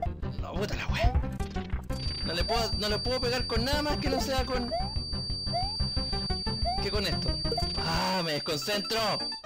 No, puta la wea. No le puedo, no le puedo pegar con nada más que no sea con... ¿Qué con esto? ¡Ah! ¡Me desconcentro!